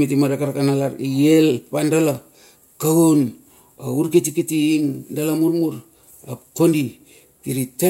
miti ma raka nalar iel pa dala kaun aur kiti kiti ing dala murmur ap kondi, kiri tale